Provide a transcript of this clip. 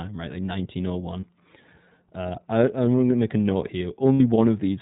time, right? Like 1901. Uh, I, am going to make a note here. Only one of these